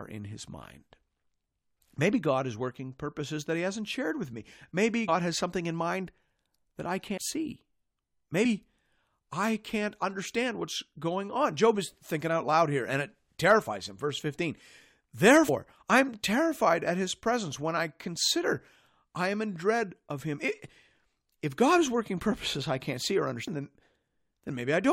in his mind. Maybe God is working purposes that he hasn't shared with me. Maybe God has something in mind that I can't see. Maybe I can't understand what's going on. Job is thinking out loud here, and it terrifies him. Verse 15 Therefore, I'm terrified at his presence when I consider I am in dread of him. It, if God is working purposes I can't see or understand, then then maybe I don't